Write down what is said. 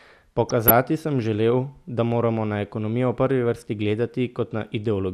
Pokazati sem želel, da moramo na ekonomijo v prvi vrsti gledati kot na ideologijo,